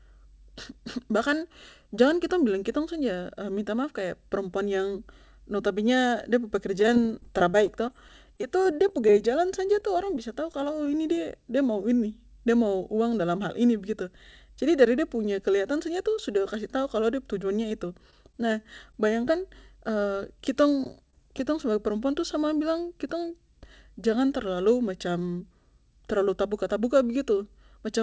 bahkan jangan kitong bilang kitong saja minta maaf kaya perempuan yang notabennya de punya pekerjaan tra baik toh itu de pu gaya jalan saja orang bisa tau kalo ini de mau ini de mau uang dalam hal ini begitu jadi dari de punya keliatan itu saja sudah kasih tau kalo de pu tujuannya itu nah bayangkan kitong sebagai perempuan itu sa mama bilang kitong jangan terlalu macam terlalu tabuka tabuka begitu macam